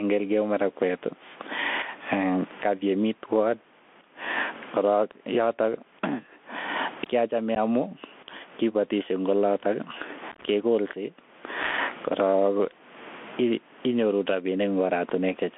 eng' elgeyo marakwet, kapyemit wod, korok yotok, kyachame amu kipotishe ng'olotok, kekolse, korook ii- iinyoru rapinik eng' oratinwek chechaang.